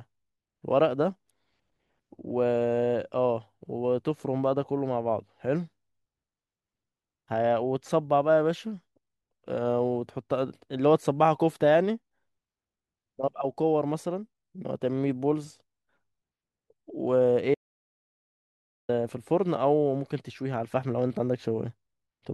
الورق ده و اه وتفرم بقى ده كله مع بعض حلو هي- وتصبع بقى يا باشا آه، وتحط اللي هو تصبعها كفتة يعني طب أو كور مثلا اللي هو تعمل ميت بولز وإيه في في الفرن أو ممكن تشويها على الفحم لو أنت عندك شواية